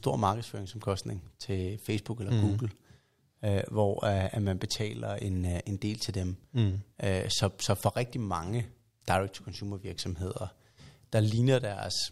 stor markedsføringsomkostning til Facebook eller mm. Google, øh, hvor øh, at man betaler en, øh, en del til dem. Mm. Øh, så, så for rigtig mange direct-to-consumer virksomheder, der ligner deres